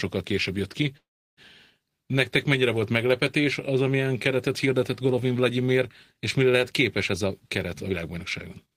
sokkal később jött ki. Nektek mennyire volt meglepetés az, amilyen keretet hirdetett Golovin Vladimir, és mire lehet képes ez a keret a világbajnokságon?